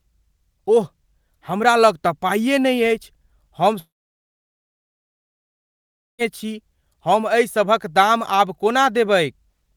ओह! हमरा लग तँ पाइए नहि अछि, हम अनने छी। हम एहि सभक दाम आब कोना देबैक?